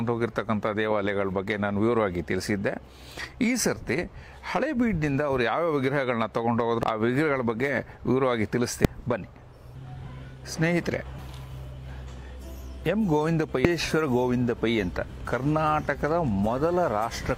ಹೋಗಿರ್ತಕ್ಕಂಥ ದೇವಾಲಯಗಳ ಬಗ್ಗೆ ನಾನು ವಿವರವಾಗಿ ತಿಳಿಸಿದ್ದೆ ಈ ಸರ್ತಿ ಹಳೆಬೀಡಿನಿಂದ ಅವರು ಯಾವ್ಯಾವ ವಿಗ್ರಹಗಳನ್ನ ತೊಗೊಂಡು ಆ ವಿಗ್ರಹಗಳ ಬಗ್ಗೆ ವಿವರವಾಗಿ ತಿಳಿಸ್ತೀನಿ ಬನ್ನಿ ಸ್ನೇಹಿತರೆ ಎಂ ಗೋವಿಂದ ಪೈ ಮಂಜೇಶ್ವರ ಗೋವಿಂದ ಪೈ ಅಂತ ಕರ್ನಾಟಕದ ಮೊದಲ ರಾಷ್ಟ್ರ